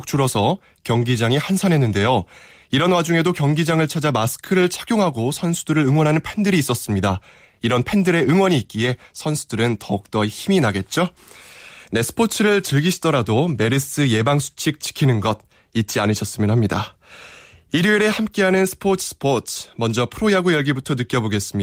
줄어서 경기장이 한산했는데요. 이런 와중에도 경기장을 찾아 마스크를 착용하고 선수들을 응원하는 팬들이 있었습니다. 이런 팬들의 응원이 있기에 선수들은 더욱더 힘이 나겠죠? 네, 스포츠를 즐기시더라도 메르스 예방수칙 지키는 것 잊지 않으셨으면 합니다. 일요일에 함께하는 스포츠 스포츠. 먼저 프로야구 열기부터 느껴보겠습니다.